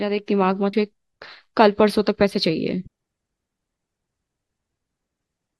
देख दिमाग मत मुझे कल परसों तक पैसे चाहिए